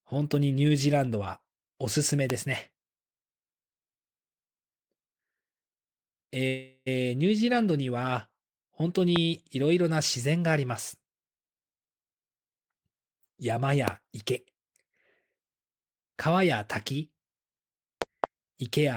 本当にニュージーランドはおすすめですね。えー、ニュージーランドには本当にいろいろな自然があります。山や池、川や滝、池